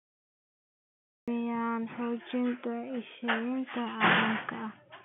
caawiyaan xoojinta iskaashiga caalamiga ah.